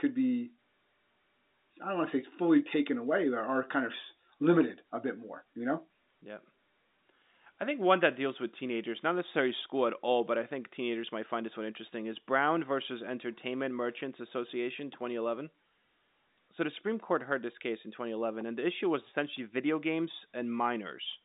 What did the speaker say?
could be I don't want to say fully taken away, but are kind of limited a bit more, you know? Yeah. I think one that deals with teenagers, not necessarily school at all, but I think teenagers might find this one interesting, is Brown versus Entertainment Merchants Association 2011. So the Supreme Court heard this case in 2011, and the issue was essentially video games and minors.